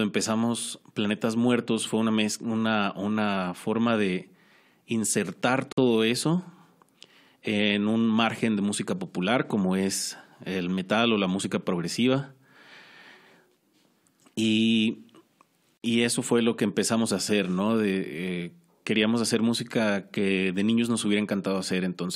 empezamos Planetas Muertos fue una, una, una forma de insertar todo eso en un margen de música popular como es el metal o la música progresiva. Y y eso fue lo que empezamos a hacer, ¿no? Eh, queríamos hacer música que de niños nos hubiera encantado hacer,